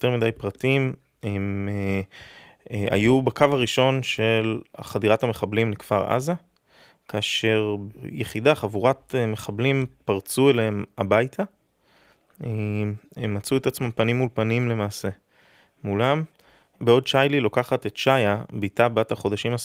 מדי פרטים, הם אה, היו בקו הראשון של חדירת המחבלים לכפר עזה, כאשר יחידה, חבורת מחבלים, פרצו אליהם הביתה. הם מצאו את עצמם פנים מול פנים למעשה מולם. בעוד שיילי לוקחת את שיה, בתה בת החודשים